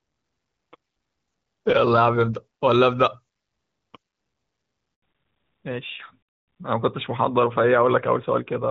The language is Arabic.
يلا يا عم ابدأ ولا ابدأ ماشي انا ما كنتش محضر فهي اقول لك اول سؤال كده